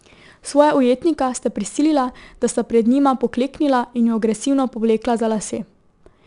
Svoja ujetnika sta prisilila, da sta pred njima pokleknila, in ju agresivno povlekla za lase.